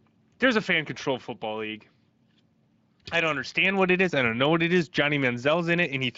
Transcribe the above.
There's a fan control football league. I don't understand what it is. I don't know what it is. Johnny Manziel's in it, and he